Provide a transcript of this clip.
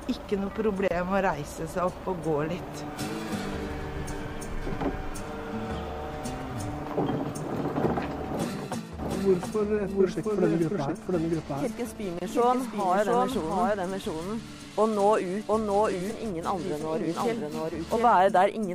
ikke noe problem å reise seg opp og gå litt. Hvorfor et prosjekt for denne gruppa her? Kirkens Bymisjon har jo den misjonen å nå ut til de som ingen andre når ut til. Å være der ingen